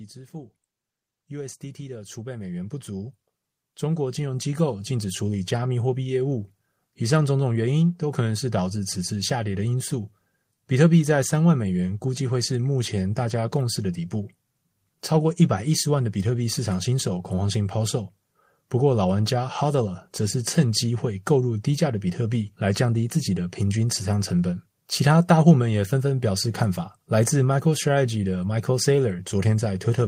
支付、USDT 的储备美元不足、中国金融机构禁止处理加密货币业务，以上种种原因都可能是导致此次下跌的因素。比特币在三万美元估计会是目前大家共识的底部。超过一百一十万的比特币市场新手恐慌性抛售，不过老玩家 Hodler 则是趁机会购入低价的比特币来降低自己的平均持仓成本。其他大户们也纷纷表示看法。来自 Michael Strategy 的 Michael Saylor 昨天在推特